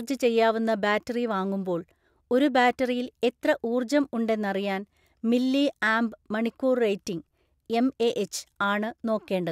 ചെയ്യാവുന്ന ബാറ്ററി വാങ്ങുമ്പോൾ ഒരു ബാറ്ററിയിൽ എത്ര ഊർജ്ജം ഉണ്ടെന്നറിയാൻ മില്ലിആമ്പ് മണിക്കൂർ റേറ്റിംഗ് (എംഎഎച്ച്) ആണ് നോക്കേണ്ടത്.